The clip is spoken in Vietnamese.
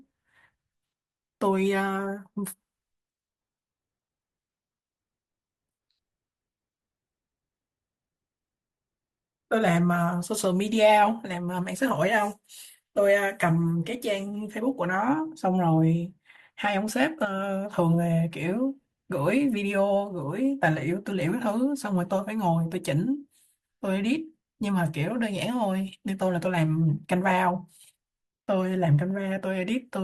Tôi ờ, tôi làm ờ, social media, ông, làm ờ, mạng xã hội không? Tôi ờ, cầm cái trang Facebook của nó xong rồi hai ông sếp ờ, thường là kiểu gửi video, gửi tài liệu, tư liệu cái thứ xong rồi tôi phải ngồi tôi chỉnh, tôi edit nhưng mà kiểu đơn giản thôi. Như tôi là tôi làm Canva tôi làm camera tôi edit tôi